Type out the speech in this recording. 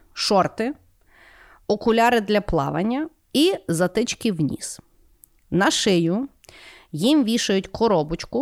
шорти, окуляри для плавання і затички в На шию їм вішають коробочку,